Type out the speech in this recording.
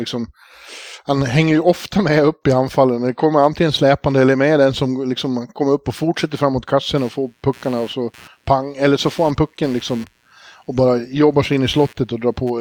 liksom... Han hänger ju ofta med upp i anfallen. Det kommer antingen släpande eller med den som liksom kommer upp och fortsätter framåt kassen och får puckarna och så pang. Eller så får han pucken liksom och bara jobbar sig in i slottet och drar på